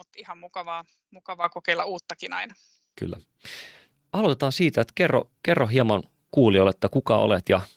mutta ihan mukavaa, mukavaa kokeilla uuttakin aina. Kyllä. Aloitetaan siitä, että kerro, kerro hieman kuulijoille, että kuka olet ja